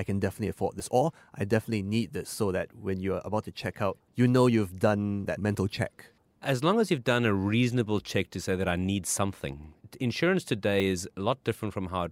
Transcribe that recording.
can definitely afford this, or I definitely need this, so that when you're about to check out, you know you've done that mental check. As long as you've done a reasonable check to say that I need something, insurance today is a lot different from how it